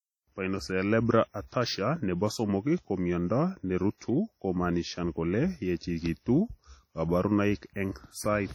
Spinocerebellar ataxia nebo somok ko miondo neruutu komanishan kole yochegitu kaborunoik eng' saait